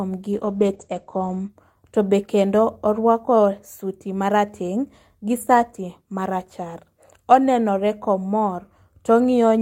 kuom gi obet e kom, to be kendo orwako suti marateng' gi sati marachar. Onenore komoro tong'iyo